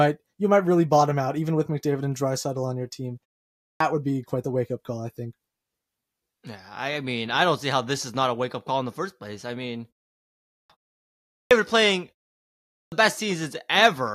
might you might really bottom out, even with McDavid and Draisaitl on your team, that would be quite the wake up call, I think. Yeah, I mean, I don't see how this is not a wake up call in the first place. I mean, McDavid playing best seasons ever,